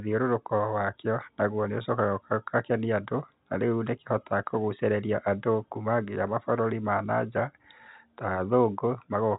mũthiũrũrũko wakio naguo nĩ ũcokaga ũgakenia andũ rĩu nĩkĩhotaga kũgũcĩrĩrĩa andũ nginya kuma mabũrũri ma nanja ,na athũngũ magoka